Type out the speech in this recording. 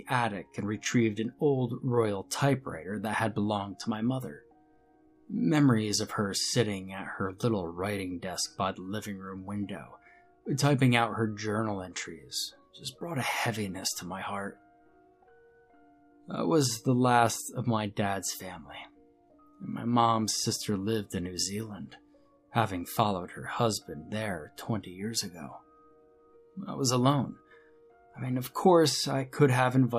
attic and retrieved an old royal typewriter that had belonged to my mother. Memories of her sitting at her little writing desk by the living room window, typing out her journal entries, just brought a heaviness to my heart. I was the last of my dad's family. My mom's sister lived in New Zealand, having followed her husband there 20 years ago. I was alone. I mean, of course, I could have invited